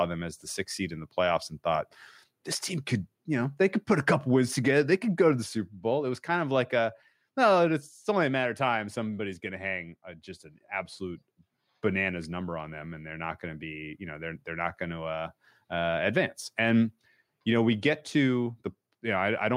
them as the sixth seed in the playoffs and thought this team could, you know, they could put a couple wins together. They could go to the Super Bowl. It was kind of like a, no, it's only a matter of time. Somebody's going to hang a, uh, just an absolute bananas number on them, and they're not going to be, you know, they're they're not going to uh, uh, advance. And you know, we get to the you know, I, I